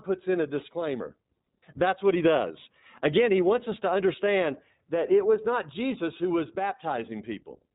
puts in a disclaimer. That's what he does. Again, he wants us to understand that it was not Jesus who was baptizing people